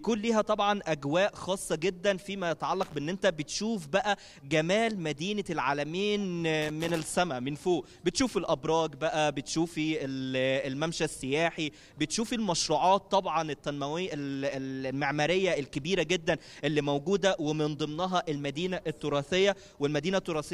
بيكون ليها طبعا اجواء خاصه جدا فيما يتعلق بان انت بتشوف بقى جمال مدينه العالمين من السماء من فوق بتشوف الابراج بقى بتشوفي الممشى السياحي بتشوفي المشروعات طبعا التنمويه المعماريه الكبيره الكبيره جدا اللي موجوده ومن ضمنها المدينه التراثيه والمدينه التراثيه